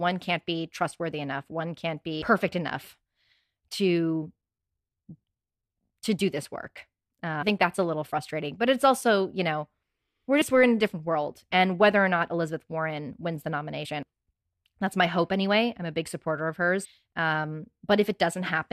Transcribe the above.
One can't be trustworthy enough. One can't be perfect enough to to do this work. Um, think that's a little frustrating, but it's also, you know, we're just we're in a different world, and whether or not Elizabeth Warren wins the nomination, that's my hope anyway. I'm a big supporter of hers. Um, but if it doesn't happen,